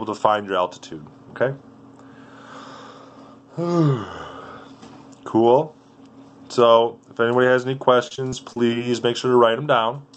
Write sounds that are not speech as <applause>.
to find your altitude, okay? <sighs> cool. So if anybody has any questions, please make sure to write them down.